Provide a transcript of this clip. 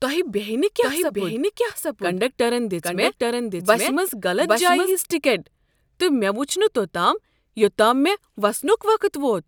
تۄہہ بیہیہ نہٕ کیٛاہ سپُد! کنڈکٹرن دژ مےٚ بسہ منز غلط جایہ ہٕنز ٹکٹ، تہٕ مےٚ وُچھ نہٕ توٚتام یوٚتام مےٚ وسنک وقت ووت۔